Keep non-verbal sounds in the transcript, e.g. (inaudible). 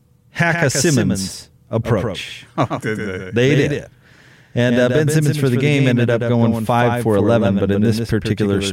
Hacka Simmons approach. (laughs) Oh, did they? They did. And uh, Ben Simmons for the game ended up going 5 for 11, but in this particular